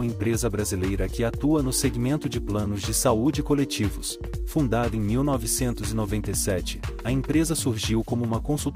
empresa brasileira que atua no segmento de planos de saúde coletivos. Fundada em 1997, a empresa surgiu como uma consultoria